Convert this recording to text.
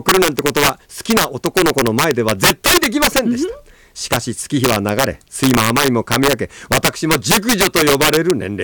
送るなんてことは好きな男の子の前では絶対できませんでした、しかし月日は流れ酸いも甘いも噛み分け私も熟女と呼ばれる年